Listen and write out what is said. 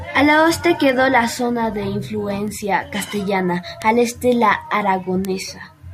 Al oeste quedó la zona de influencia castellana; al este, la aragonesa.